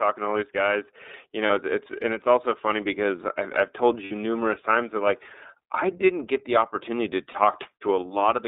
talking to all these guys. You know, it's, it's and it's also funny because I've, I've told you numerous times that like I didn't get the opportunity to talk to a lot of the